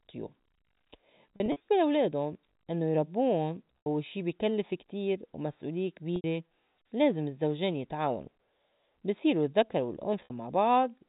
الطْيور. بالنّسبة لا ولادُن إنّو يربّون هوّ شي بي كلّف كتير ومسؤوليّة كبيرة لازِم الزّوجان يتعاونو بصيرو الذّكر والأُنثى مع بعض